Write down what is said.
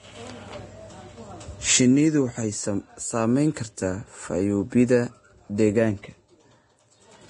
Shinnidu waxay saamayn kartaa fayoobida deegaanka.